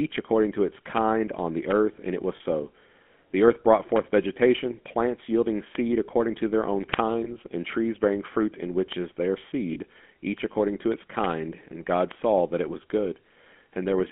each according to its kind on the earth. And it was so. The earth brought forth vegetation, plants yielding seed according to their own kinds, and trees bearing fruit, in which is their seed, each according to its kind. And God saw that it was good. And there was